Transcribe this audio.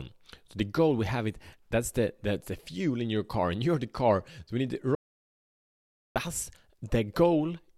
on. So the goal we have it. That's the that's the fuel in your car, and you're the car. So we need rocket that's the goal.